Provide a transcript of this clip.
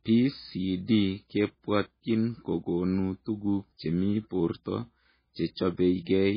PCD kebwatyiin kokonuu tuguk chemii portoo chechopei gei